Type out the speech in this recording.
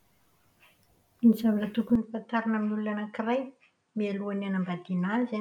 Ny zavatra tokony hofantarina amin'ny olona anakiray mialohan'ny hanambadiana azy